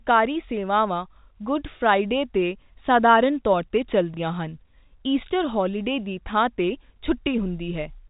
ਸਰਕਾਰੀ ਸੇਵਾਵਾਂ Good Friday ਤੇ ਸਾਧਰਣ ਤੌਰ ਤੇ ਚਲਦਿਆਂ ਹਨ, ਈਸਟਰ ਹੌਲੀਡੇ ਦੀ ਥਾਂ ਤੇ ਛੁੱਟੀ ਹੁੰਦੀ ਹੈ I